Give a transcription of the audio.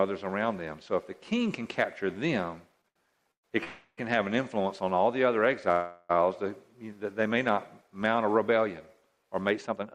others around them. So if the king can capture them, it can have an influence on all the other exiles that, that they may not mount a rebellion or make something